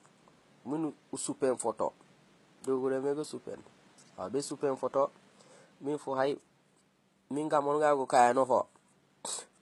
min usupin fo to. Do gurégémé gasupéén, aw bésupin fo to min fuhay min gamoon gagu gukahéén nufo,